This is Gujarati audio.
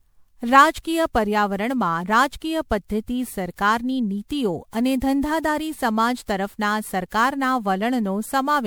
રાજકીય પર્યાવરણમાં રાજકીય પદ્ધતિ સરકારની નીતિઓ અને ધંધાદારી સમાજ તરફના સરકારના વલણનો સમાવેશ